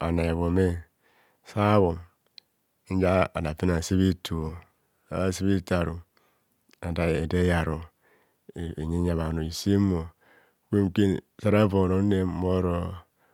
ana hebhome, sabhom nzia ada fenne asa bheto sa sebhe to aru ada ya ede yaro enyeyia bhano esenmo benben sara va ono nmem bhoro